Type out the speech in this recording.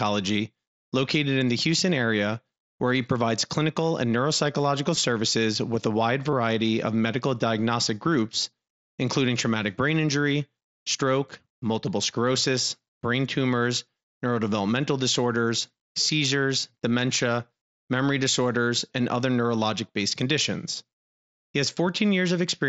Neuropsychology, located in the Houston area, where he provides clinical and neuropsychological services with a wide variety of medical diagnostic groups, including traumatic brain injury, stroke, multiple sclerosis, brain tumors, neurodevelopmental disorders, seizures, dementia, memory disorders, and other neurologic based conditions. He has 14 years of